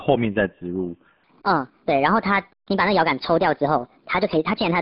后面再植入？哦，对。然后他，你把那个摇杆抽掉之后，他就可以，他既然他的